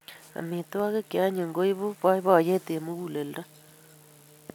Amitwogik che anyiny koipu boiboiyet eng muguleldo